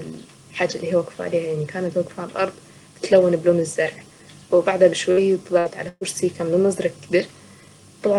الحاجة اللي هي واقفة عليها يعني كانت واقفة على الارض تتلون بلون الزرع وبعدها بشوية وطلعت على كرسي كان لونه ازرق كده طبعا